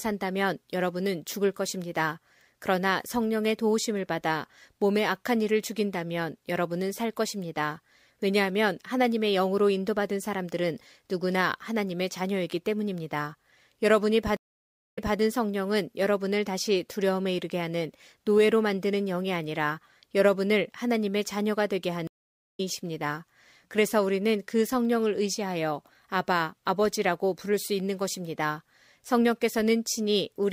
산다면 여러분은 죽을 것입니다. 그러나 성령의 도우심을 받아 몸의 악한 일을 죽인다면 여러분은 살 것입니다. 왜냐하면 하나님의 영으로 인도받은 사람들은 누구나 하나님의 자녀이기 때문입니다. 여러분이 받은 성령은 여러분을 다시 두려움에 이르게 하는 노예로 만드는 영이 아니라 여러분을 하나님의 자녀가 되게 하는 영이십니다. 그래서 우리는 그 성령을 의지하여 아바, 아버지라고 부를 수 있는 것입니다. 성령께서는 친히